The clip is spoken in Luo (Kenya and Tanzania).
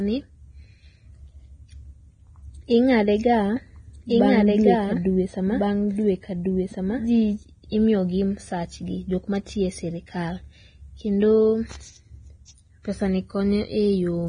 ing'adega bang' dwe ka dwe sama ji imiyogi msachgi jok matiyo e sirikal kendo pesani konyo eyo